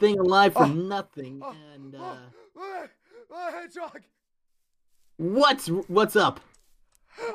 thing alive for nothing, oh, and oh, uh, oh, hedgehog. What's what's up?